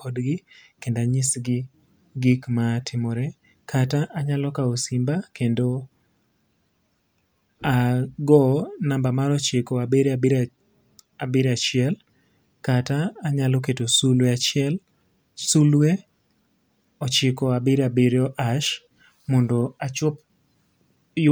kodgi kendo anyisgi gik ma timore. Kata anyalo kawo simba kendo ago namba mar ochiko, abiriyo, abiriyo, abiriyo achiel. Kata anyalo keto sulwe achiel, sulwe ochiko, abiriyo, abiriyo, hash mondo achop